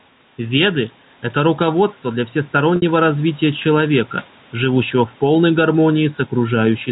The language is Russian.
Веды — это руководство для всестороннего развития человека, живущего в полной гармонии с окружающей